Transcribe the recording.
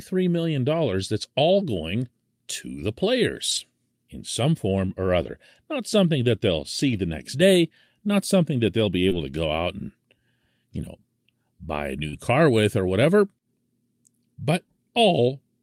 million that's all going to the players in some form or other. Not something that they'll see the next day, not something that they'll be able to go out and, you know, buy a new car with or whatever, but all